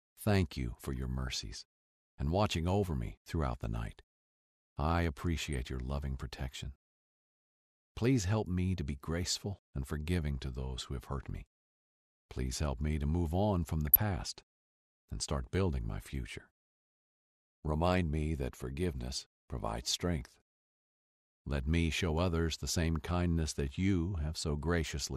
thank you for your mercies and watching over me throughout the night. I appreciate your loving protection. Please help me to be graceful and forgiving to those who have hurt me. Please help me to move on from the past and start building my future. Remind me that forgiveness provide strength. Let me show others the same kindness that you have so graciously